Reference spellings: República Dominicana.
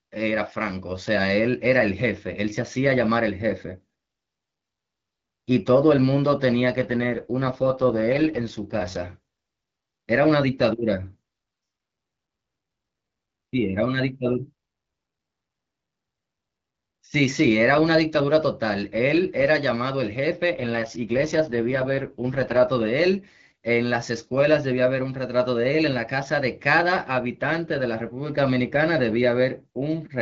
era franco, o sea, él era el jefe, él se hacía llamar el jefe y todo el mundo tenía que tener una foto de él en su casa. Era una dictadura. Sí, era una dictadura. Sí, sí, era una dictadura total. Él era llamado el jefe, en las iglesias debía haber un retrato de él, en las escuelas debía haber un retrato de él, en la casa de cada habitante de la República Dominicana debía haber un